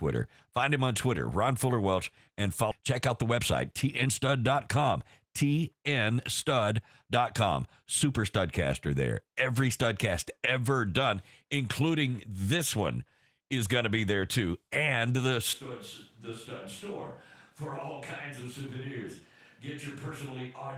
Twitter. Find him on Twitter, Ron Fuller Welch, and follow Check out the website, tnstud.com. TNstud.com. Super Studcaster there. Every Studcast ever done, including this one is going to be there too, and the stud the stud store for all kinds of souvenirs. Get your personally